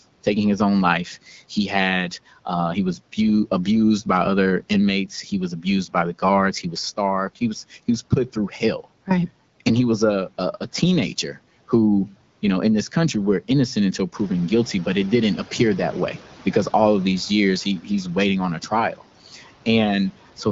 taking his own life. He had uh, he was bu- abused by other inmates. He was abused by the guards. He was starved. He was he was put through hell. Right and he was a, a, a teenager who you know in this country we're innocent until proven guilty but it didn't appear that way because all of these years he, he's waiting on a trial and so